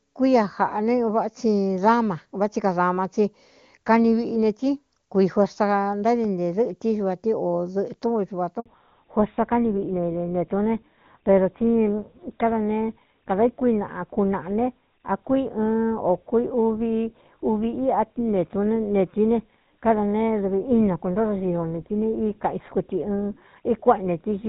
kuia jaꞌā né un váꞌa tsi dáma vá tsi kadāma tsí kani viꞌi ne tsí kuii juerza ntádi ntee dɨ́ꞌtɨ́ ñuvā tɨ o dɨꞌɨ̄ tún o ñuvā tún juerza káni viꞌi ne ntetune pero tsi káda neé kadāíkuinaꞌa kunaꞌa ne a kui ɨɨn ō kui uvi uvi íꞌa net netíí ne káda neé dɨvi ín nakuntódogio netin ne i ka i skuti ɨn í kueꞌen neti